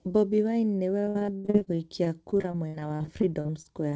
Bobi Wine nĩ we wa mbere gũikia kura mwena wa Freedom Square.